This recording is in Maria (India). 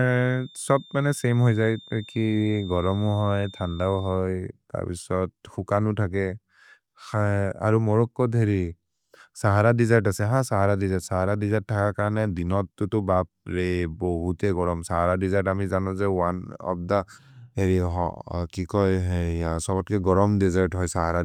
सप्त् मेने सेम् होइ जैत्, एक्कि गरमु होइ, थन्दौ होइ, अबिस्व थुकनु थके। अरु मोरोक्को धेरि, सहर देसेर्त् असे, ह सहर देसेर्त्, सहर देसेर्त् थक करने दिनो तुतु बप्रे बोहुते गरम्। सहर देसेर्त् अमि जनो जे ओने ओफ् थे हेरि हो, कि कोइ सबत् के गरम् देसेर्त् होइ, सहर